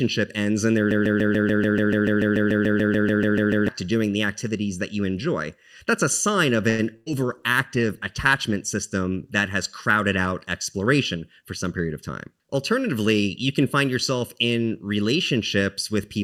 ends and there's to doing the activities that you enjoy. That's a sign of an overactive attachment system that has crowded out exploration for some period of time. Alternatively, you can find yourself in relationships with